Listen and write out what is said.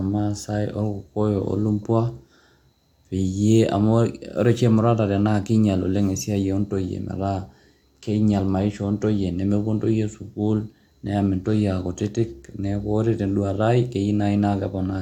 ormaasai, orkokoyo o lumbwa peyie amu ore oshi emuratare naa kiinyal oleng' esia o ntoyie, metaa kinyal maisha o ntoyie, nemepuo ntoyie sukuul, neemi ntoyie aa kutitik. Neeku ore tenduata ai, keyeu nai naa keponaa